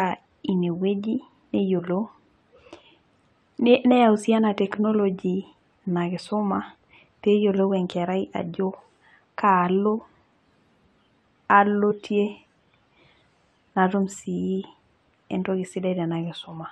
inewueji neyiolou ,neyau sii enatechnology inakisuma peyiolou enkerai ajo kaalo alotie natum sii entoki sidai tenakisuma.